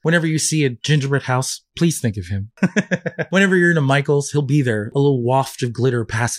Whenever you see a gingerbread house, please think of him. Whenever you're in a Michael's, he'll be there. A little waft of glitter passes